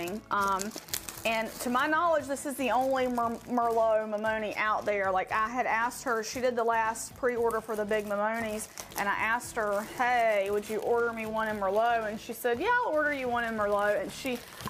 Um, and to my knowledge, this is the only Mer Merlot Momoni out there. Like I had asked her, she did the last pre-order for the big Momonis, and I asked her, hey, would you order me one in Merlot? And she said, yeah, I'll order you one in Merlot. And she,